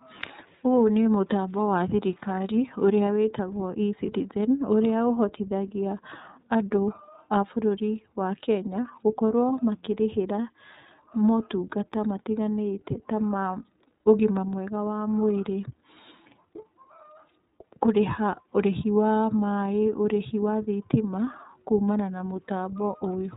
Ũyũ nĩ mũtambo wa thirikari, ũrĩa wĩtagwo eCitizen, ũrĩa ũteithagia andũ a bũrũri wa Kenya gũkorwo makĩrĩhĩra motungata matiganĩte ta ma ũgima mwega wa mwĩrĩ, kũrĩha ũrĩhi wa maaĩ, ũrĩhi wa thitima kumana na mũtambo ũyũ.